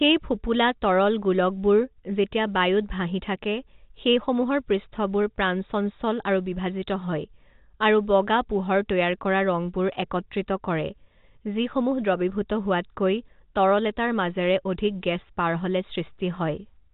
সেই ফোঁপোলা তৰল গোলকবোৰ, যেতিয়া বায়ুত ভাঁহি থাকে, সেইসমূহৰ পৃষ্ঠবোৰ প্ৰাণচঞ্চল আৰু বিভাজিত হয় আৰু বগা পোহৰ তৈয়াৰ কৰা ৰংবোৰ একত্ৰিত কৰে, যিসমূহ দ্ৰৱীভূত হোৱাতকৈ তৰল এটাৰ মাজেৰে অধিক গেছ পাৰ হ'লে সৃষ্টি হয়।